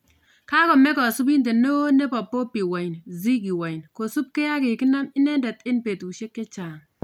Kagome kasubinet neo nebo bobi wine:Ziggy wine kosupke ak kiginam inendet eng betusiek chechang